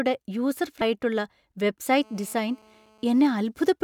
User ആയിട്ടുള്ള website design എന്നെ അത്ഭുതപ്പെടുത്തി.